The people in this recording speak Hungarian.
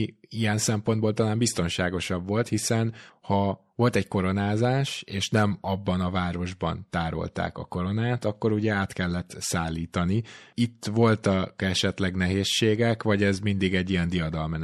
ilyen szempontból talán biztonságosabb volt, hiszen ha volt egy koronázás, és nem abban a városban tárolták a koronát, akkor ugye át kellett szállítani. Itt voltak esetleg nehézségek, vagy ez mindig egy ilyen diadalmenet